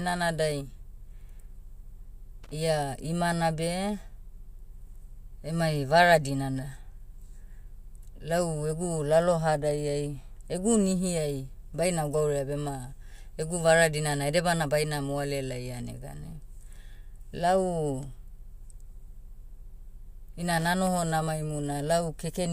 henanadai, ia imana beh, emai vara dinana. Lau egu lalohadaiai, egu nihiai, baina gwauraia bema, egu vara dinana edebana baina moale laia neganai. Lau, ina nanoho namaimu na lau